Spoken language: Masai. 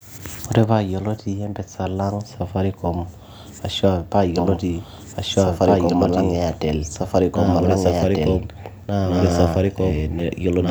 Yiolo paayioloti empesa alang Safaricom ashua paayioloti Safaricom alang Airtel naa ore Safaricom naa Yiolo